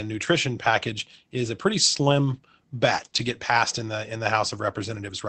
nutrition package is a pretty slim bet to get passed in the in the House of Representatives